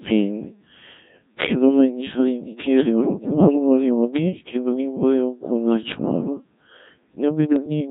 piny. Kendo mae nyiso ni nitiere riwruok moro ma oriwo gi, kendo giwuoyo kuom wach moro. Nyalo bedo ni